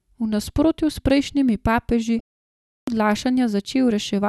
V nasprotju s prejšnjimi papeži odlašanja začel reševati